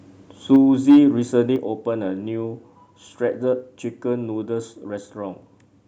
Sussie recently opened a new Shredded Chicken Noodles restaurant